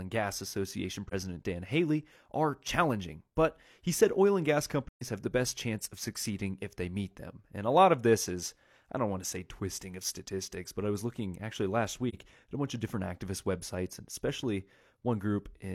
and Gas Association President Dan Haley, are challenging, but he said oil and gas companies have the best chance of succeeding if they meet them. And a lot of this is, I don't want to say twisting of statistics, but I was looking actually last week at a bunch of different activist websites, and especially one group